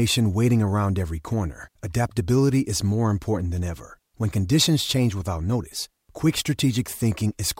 nation waiting around every corner, adaptability is more important than ever. When conditions change without notice, quick strategic thinking is